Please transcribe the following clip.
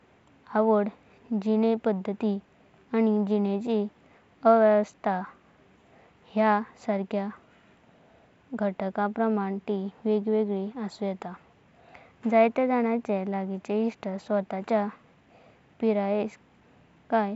अवडा। जिने पद्धति आनी जिनेची अवस्था ह्या सरक्या घटकां प्रमान ति वेगवेगळी असुन येता। जायत्या जनांचे लगिनचे इष्ट स्वताच्या पिरायेंच्या कन्या